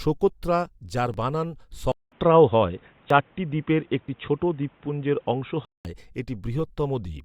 Socotra, যার বানান সকোট্রাও হয়, চারটি দ্বীপের একটি ছোট দ্বীপপুঞ্জের অংশ হওয়ায় এটি বৃহত্তম দ্বীপ।